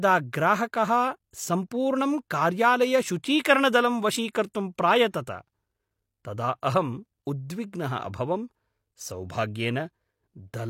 यदा ग्राहकः सम्पूर्णं कार्यालयशुचीकरणदलं वशीकर्तुं प्रायतत तदा अहं उद्विग्नः अभवम्। सौभाग्येन